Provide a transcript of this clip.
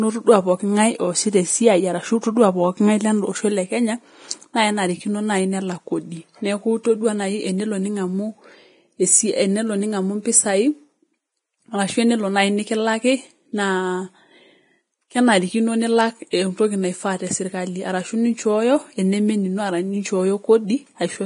toduaa pooking'ai oasita esiai arashu toduaa pooking'ai leleosho le Kenya nakenarikino nai nelak kodi. Neaku toduaa nai enelo ning'amu esia enelo ning'amu mpisai arashu enelo nai nikilaki naa kenarikino nilak entoki naifaa te  sirkali arashu ninchooyo enemenino arashu ninchooyo kodi aisho